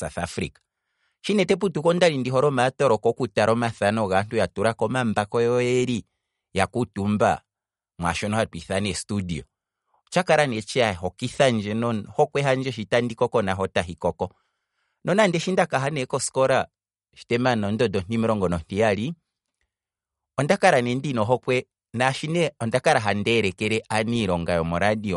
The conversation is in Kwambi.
south africa, shi nee teputuka ondali ndi hole omaatoloko gaantu ya tulako omambako yo oyeli ya kuutumba mwashono hatu ithana estudio, osha kala nee tsha hokithandje, no hokwe handje sho tandi koko naho otahi koko, nonande shi nda kaha ne koskola temana ondondo ontimulongo nontiyali, onda kala ne ndina ohokwe, nondakala handi elekele aanilonga yomoradio,